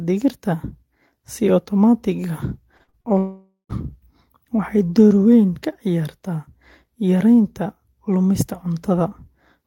digirta si otomaatig ah oo waxay door weyn ka ciyaartaa yareynta lumista cuntada,